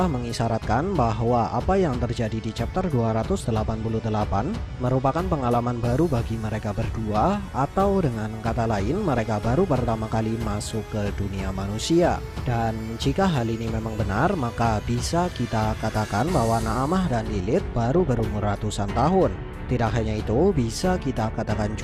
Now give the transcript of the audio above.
mengisyaratkan bahwa apa yang terjadi di chapter 288 merupakan pengalaman baru bagi mereka berdua atau dengan kata lain mereka baru pertama kali masuk ke dunia manusia. Dan jika hal ini memang benar, maka bisa kita katakan bahwa Naamah dan Lilith baru berumur ratusan tahun. Tidak hanya itu, bisa kita katakan